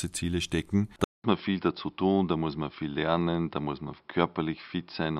Ziele stecken. Da muss man viel dazu tun, da muss man viel lernen, da muss man körperlich fit sein